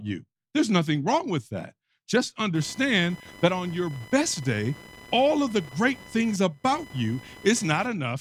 you. There's nothing wrong with that. Just understand that on your best day, all of the great things about you is not enough